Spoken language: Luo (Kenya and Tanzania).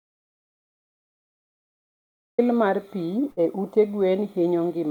lil mar pii e ute gwen hinyo ngima